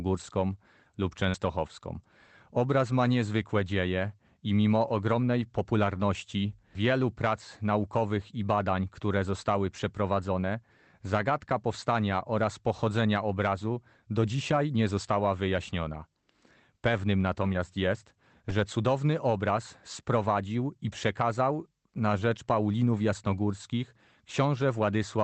jasnogórską lub częstochowską. Obraz ma niezwykłe dzieje i mimo ogromnej popularności, wielu prac naukowych i badań, które zostały przeprowadzone, zagadka powstania oraz pochodzenia obrazu do dzisiaj nie została wyjaśniona. Pewnym natomiast jest, że cudowny obraz sprowadził i przekazał na rzecz Paulinów Jasnogórskich książę Władysław